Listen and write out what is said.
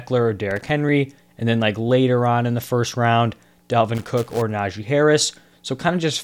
Ekeler or Derrick Henry? And then like later on in the first round, Dalvin Cook or Najee Harris. So kind of just